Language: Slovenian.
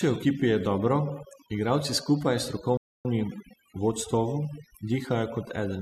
v ekipi je dobro, igralci skupaj s strokovnim vodstovm dihajo kot eden.